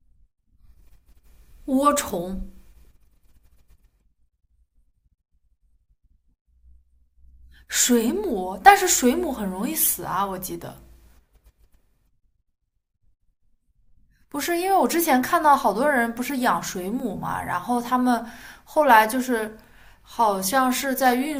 涡虫、水母，但是水母很容易死啊，我记得。不是，因为我之前看到好多人不是养水母嘛，然后他们后来就是好像是在运